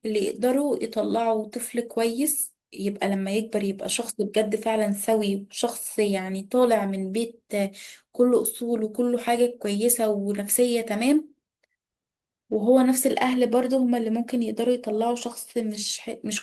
اللي يقدروا يطلعوا طفل كويس يبقى لما يكبر يبقى شخص بجد فعلا سوي وشخص يعني طالع من بيت كله اصول وكله حاجة كويسة ونفسية تمام وهو نفس الأهل برضه هما اللي ممكن يقدروا يطلعوا شخص مش ح- مش